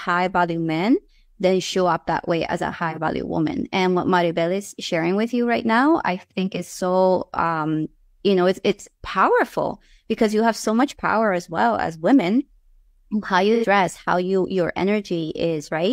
high value man, then show up that way as a high value woman. And what Maribel is sharing with you right now, I think is so um, you know, it's it's powerful because you have so much power as well as women how you dress how you your energy is right